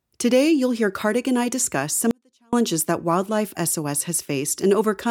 Today, you'll hear Kartik and I discuss some challenges that Wildlife SOS has faced and overcome